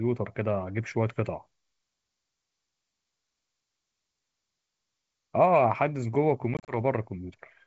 الكمبيوتر كده اجيب شويه قطع اه احدث جوه الكمبيوتر وبره الكمبيوتر